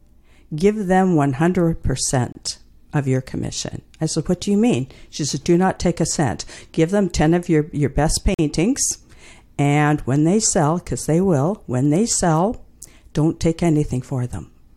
give them 100% of your commission. I said, What do you mean? She said, Do not take a cent. Give them 10 of your, your best paintings. And when they sell, because they will, when they sell, don't take anything for them.